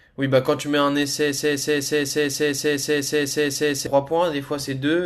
Oui, bah quand tu mets un essai, c'est 3 points, des fois c'est deux.